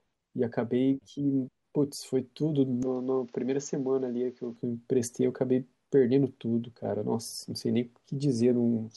E acabei que, putz, foi tudo no- na primeira semana ali que eu, que eu emprestei, eu acabei perdendo tudo, cara. Nossa, não sei nem o que dizer. Não,